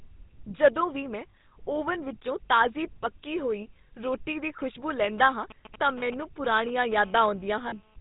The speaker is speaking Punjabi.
ਜਦੋਂ ਵੀ ਮੈਂ ਓਵਨ ਵਿੱਚੋਂ ਤਾਜ਼ੀ ਪੱਕੀ ਹੋਈ ਰੋਟੀ ਦੀ ਖੁਸ਼ਬੂ ਲੈਂਦਾ ਹਾਂ ਤਾਂ ਮੈਨੂੰ ਪੁਰਾਣੀਆਂ ਯਾਦਾਂ ਆਉਂਦੀਆਂ ਹਨ।